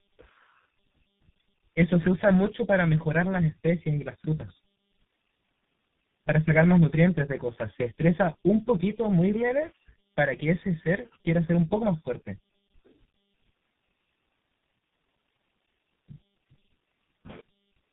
Eso se usa mucho para mejorar las especies y las frutas, para sacar más nutrientes de cosas. Se estresa un poquito, muy leve, para que ese ser quiera ser un poco más fuerte.